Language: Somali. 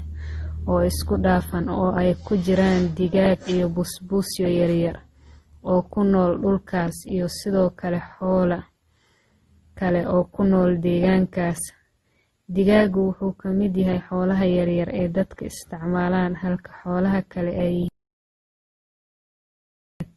oo isku dafan oo ee kujiran digag iyo busbus yar yar oo kunol dulkas xola kale oo kunol degankas, digagu wuxuu kamiid yahay xolaha yar yar oo dadka isticmalan halka xolaha kale ee yihin.